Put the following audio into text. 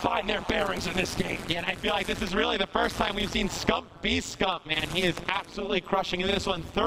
find their bearings in this game. Yeah, and I feel like this is really the first time we've seen Scump be Scump, man. He is absolutely crushing in this one,